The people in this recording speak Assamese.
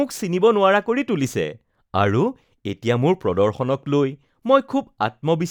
মোক চিনিব নোৱাৰা কৰি তুলিছে আৰু এতিয়া মোৰ প্ৰদৰ্শনক লৈ মই খুব আত্মবিশ্বাসী